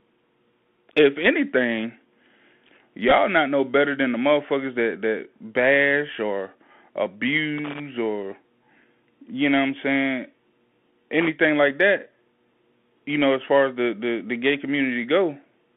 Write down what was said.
if anything, y'all not know better than the motherfuckers that that bash or abuse or you know what I'm saying anything like that. You know, as far as the the, the gay community go,